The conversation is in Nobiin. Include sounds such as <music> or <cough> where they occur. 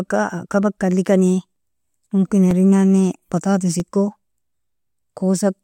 kabaka <hesitation> adlikani momkin irennani batatisek, o kosako,